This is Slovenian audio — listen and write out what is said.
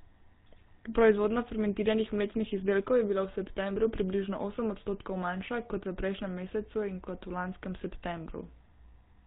Proizvodnja fermentiranih mlečnih izdelkov je bila v septembru približno osem odstotkov manjša kot v prejšnjem mesecu in kot v lanskem septembru.